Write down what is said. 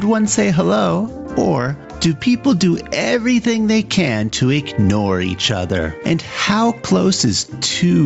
one say hello? Or do people do everything they can to ignore each other? And how close is too